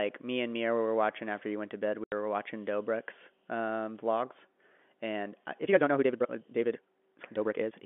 Like me and Mia were watching after you went to bed. We were watching Dobrik's um, vlogs, and uh, if you guys don't know who David Bro- uh, David Dobrik is, he